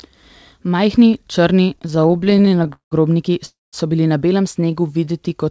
Majhni, črni, zaobljeni nagrobniki so bili na belem snegu videti